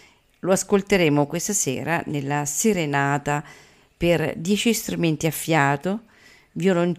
Lo ascolteremo questa sera nella serenata per dieci strumenti a fiato,